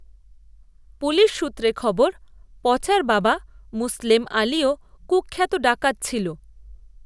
police সূত্রে খবর, পচার বাবা মুসলেম, আলিও, কূখ্যাত ডাকাত ছিল